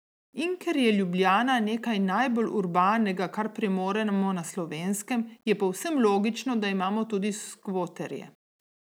In ker je Ljubljana nekaj najbolj urbanega, kar premoremo na Slovenskem, je povsem logično, da imamo tudi skvoterje!